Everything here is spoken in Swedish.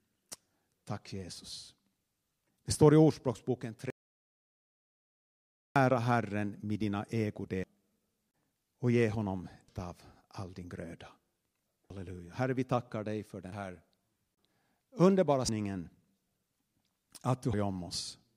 Tack Jesus. Det står i Ordspråksboken 3 Ära Herren med dina ägodelar och ge honom första av all din gröda. Halleluja. Herre, vi tackar dig för den här underbara sanningen att du om oss.